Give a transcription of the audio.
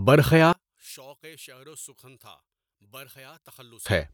برخیاء شوقِ شعر و سخن تھا برخیاءؔ تخلص ہے.